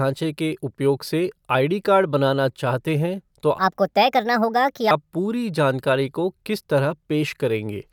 ढांचे के उपयोग से आईडी कार्ड बनाना चाहते हैं तो आपको तय करना होगा कि आप पूरी जानकारी को किस तरह पेश करेंगे।